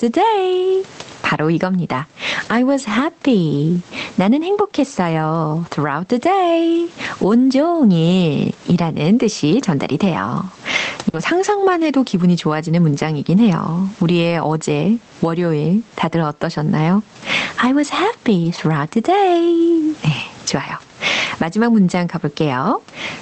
the day. 바로 이겁니다. I was happy. 나는 행복했어요. throughout the day. 온종일. 이라는 뜻이 전달이 돼요. 이거 상상만 해도 기분이 좋아지는 문장이긴 해요. 우리의 어제, 월요일, 다들 어떠셨나요? I was happy throughout the day. 네, 좋아요. 마지막 문장 가볼게요.